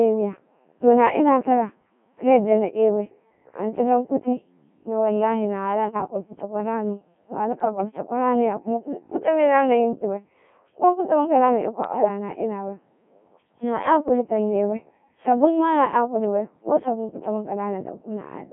miya to na ina kara ka hyadda na ebai ance dan kuti ina wallahi na walana a kwar ta takwaranau na waluka a kwarta takwarana ya kutame da na yintibai ko ku tamanka da na eku awara na inabai na yakudi talle bai sabun ma na yakudi bai ko sabun ma na bakudi bai ko sa bun ku tamankama na yadi bai da